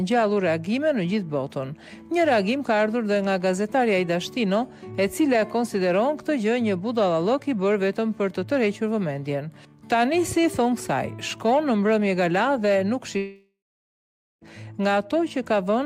ngjallur reagime në gjithë botën. Një reagim ka ardhur dhe nga gazetarja Ida Shtino, e cila konsideron këtë gjë një budallallok i bërë vetëm për të tërhequr vëmendjen. Tani si thonë kësaj, shkon në mbrëmje gala dhe nuk nga ato që ka